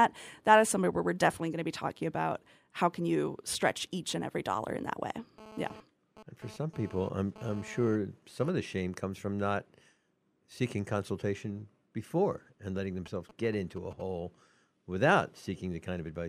that is somebody where we're definitely going to be talking about how can you stretch each and every dollar in that way. Yeah. And for some people, I'm, I'm sure some of the shame comes from not seeking consultation before and letting themselves get into a hole without seeking the kind of advice